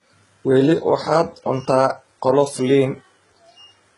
Weli waxaad cuntaa qolof liin.